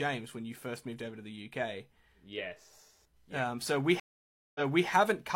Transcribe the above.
James when you first moved over to the UK. Yes. Yeah. Um, so we haven't